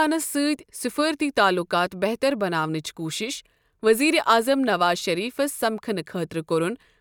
سۭتۍ سِفٲرتی تعلُقات بہتر بناونٕچ کوٗشِش، ؤزیٖر اعظم نَواز شٔریٖفس سمکٕھنہٕ خٲطرٕ کوٚرُن